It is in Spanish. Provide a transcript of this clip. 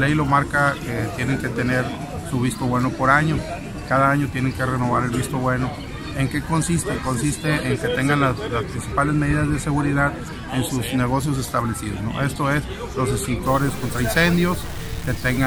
ley lo marca que tienen que tener su visto bueno por año, cada año tienen que renovar el visto bueno. ¿En qué consiste? Consiste en que tengan las, principales medidas de seguridad en sus negocios establecidos. Esto es los extintores contra incendios, que tengan